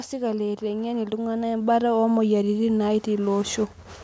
sirkali aiteng'en iltung'ana e mbata oo moyariti naaiti ilo osho